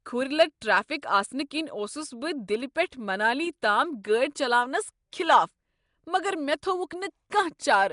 کھُرۍ لد ٹریفک آسنہٕ کنۍ اوسس بہٕ دلہ پیٹھ منالی تام گٲڑۍ چلاونس خلاف، مگر مےٚ تھووکھ نہٕ کانہہ چارہ۔